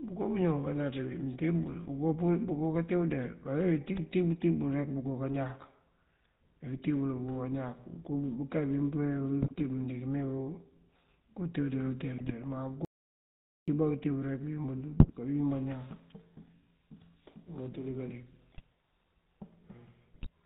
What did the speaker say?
Bëko bëñoow banaţ mëntíb bul bëko kate udeyar. Pasëk itíb këtíbul rek bëko kañáak, itíb bëko kañáak. Bëko bëkay bí mëmpurir mëntíb mëndiŋ mee bëko dikate udeyar. Má mëntíb bá këtíbul rek këwín badug këwín bañáak, bëko katuli kalik waw.